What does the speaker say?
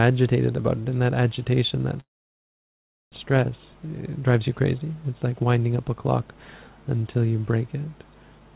agitated about it, and that agitation, that stress, drives you crazy. It's like winding up a clock until you break it.